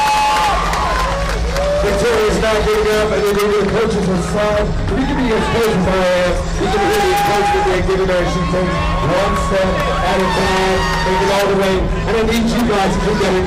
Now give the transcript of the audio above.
not big enough and then they get coaches for five. We can be as coaches for our ass. We can be as coaches if they're giving our she takes one step at a time, make it all the way. And I need you guys to keep that